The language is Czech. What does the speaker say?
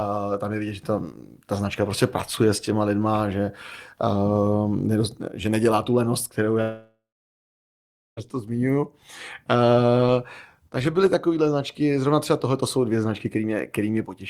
A tam je vidět, že ta, ta značka prostě pracuje s těma lidma, že, a, ehm, nedost, že nedělá tu lenost, kterou často zmiňuji. A, ehm, takže byly takovéhle značky, zrovna třeba tohle to jsou dvě značky, které mě, mě potěšily.